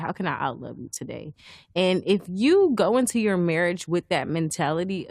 How can I outlove you today? And if you go into your marriage with that mentality